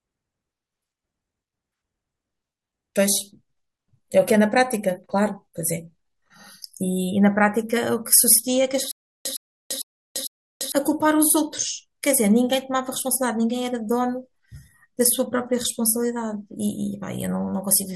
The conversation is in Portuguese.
Pois, é o que é na prática, claro, pois é. E, e na prática o que sucedia é que as pessoas a, a culpar os outros. Quer dizer, ninguém tomava responsabilidade, ninguém era dono da sua própria responsabilidade. E, e, pá, eu não, não consigo